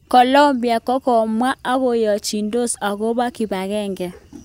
Colombia kokopwat ak koyachitos akopa kipangenge